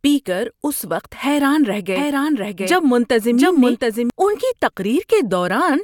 speaker اس وقت حیران رہ گئے جب منتظمین نے ان کی تقریر کے دوران